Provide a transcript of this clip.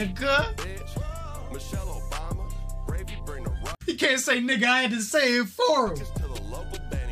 nigga. He can't say nigga, I had to say it for him.